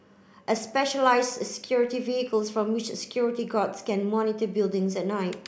a specialised security vehicles from which security guards can monitor buildings at night